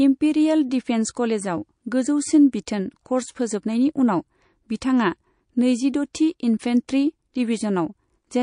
imperial defence कलेजआव गोजौसिन बिथोन क'र्स फोजोबनायनि उनाव, बिथाङा नैजिद'थि इन्फेन्ट्री डिभिजनआव